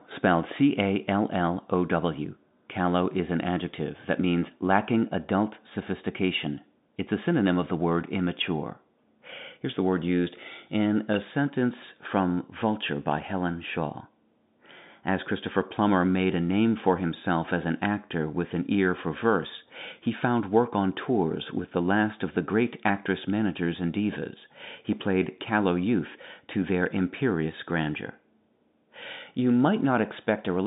spelled C A L L O W. Callow is an adjective that means lacking adult sophistication. It's a synonym of the word immature. Here's the word used in a sentence from Vulture by Helen Shaw. As Christopher Plummer made a name for himself as an actor with an ear for verse, he found work on tours with the last of the great actress managers and divas. He played callow youth to their imperious grandeur you might not expect a